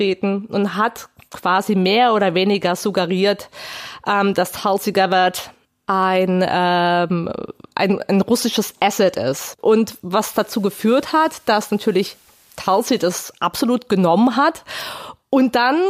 und hat quasi mehr oder weniger suggeriert, ähm, dass Tulsi Gabbard ein, ähm, ein, ein russisches Asset ist. Und was dazu geführt hat, dass natürlich Tulsi das absolut genommen hat. Und dann